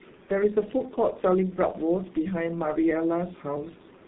there is a food court selling Bratwurst behind Mariela's house